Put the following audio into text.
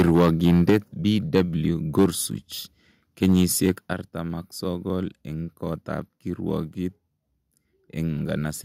Kirwokindet Bw Gorsuch , kenysiek 49 en kotab kirwogik en nganaset